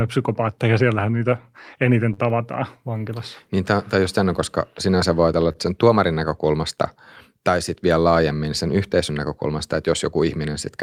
psykopaatteja, siellähän niitä eniten tavataan vankilassa. Niin tämä on just tämän, koska sinänsä voi ajatella, että sen tuomarin näkökulmasta tai sitten vielä laajemmin sen yhteisön näkökulmasta, että jos joku ihminen sitten